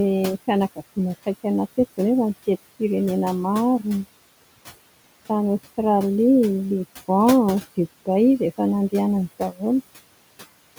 fianakaviana akaiky anà tetsy izao no efa nitety firenena maro, tany Aostralia, Liban, Dubai izy efa nandehanany daholo